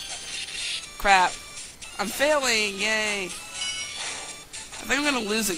Crap. I'm failing, yay. I think I'm gonna lose